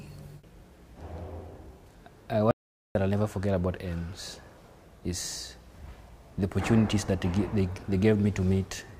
Uh, one that I'll never forget about AIMS is the opportunities that they, they gave me to meet